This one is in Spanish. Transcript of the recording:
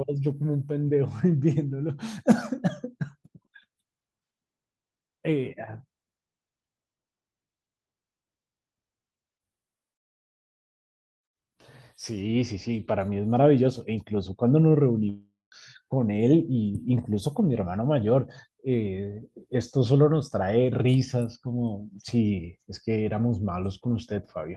horas, yo como un pendejo viéndolo. Eh, ah, sí, sí, sí, para mí es maravilloso. E incluso cuando nos reunimos con él y incluso con mi hermano mayor, eh, esto solo nos trae risas como, sí, es que éramos malos con usted, Fabio.